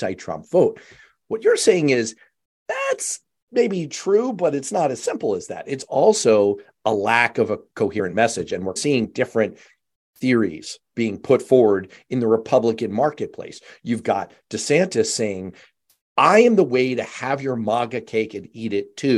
Trump vote. What you're saying is that's maybe true, but it's not as simple as that. It's also a lack of a coherent message. And we're seeing different theories being put forward in the Republican marketplace. You've got DeSantis saying, I am the way to have your MAGA cake and eat it too.